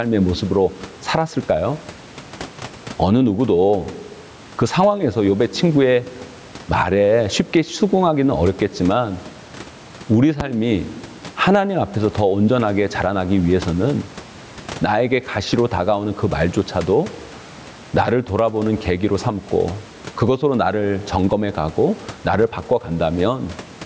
삶의 모습으로 살았을까요? 어느 누구도 그 상황에서 요배 친구의 말에 쉽게 수긍하기는 어렵겠지만 우리 삶이 하나님 앞에서 더 온전하게 자라나기 위해서는 나에게 가시로 다가오는 그 말조차도 나를 돌아보는 계기로 삼고 그것으로 나를 점검해 가고 나를 바꿔 간다면